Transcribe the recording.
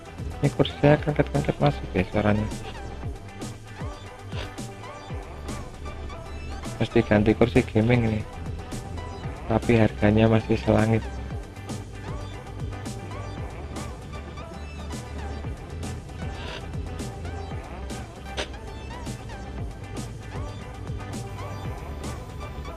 ini kursi saya kangkat-kangkat masuk ya suaranya mesti ganti kursi gaming nih tapi harganya masih selangit